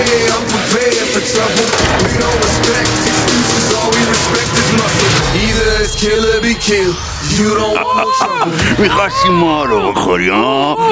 care Ah, ah, ah. میخواستی ما رو بخوری ها؟